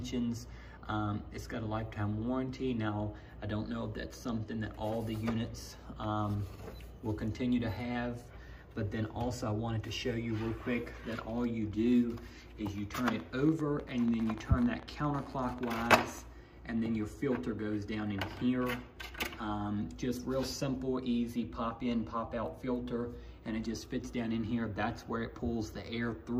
mentions, um, it's got a lifetime warranty. Now, I don't know if that's something that all the units um, will continue to have. But then also I wanted to show you real quick that all you do is you turn it over and then you turn that counterclockwise and then your filter goes down in here um, just real simple, easy pop in, pop out filter, and it just fits down in here. That's where it pulls the air